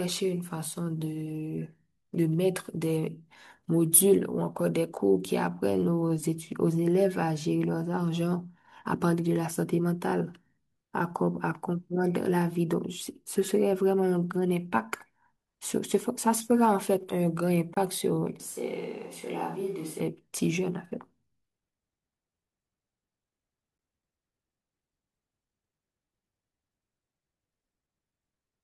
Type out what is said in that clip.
chercher une façon de, de mettre des modules ou encore des cours qui apprennent aux étu- aux élèves à gérer leurs argent, à parler de la santé mentale, à, com- à comprendre la vie. Donc, je- ce serait vraiment un grand impact. sur- ce fe- ça se fera en fait un grand impact sur, ces- sur la vie de ces petits jeunes, en fait.